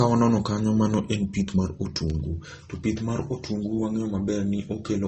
wanono kanyo mano en pith mar otungu to pith mar otungu, to pith mar otungu wang'eyo maber ni okelo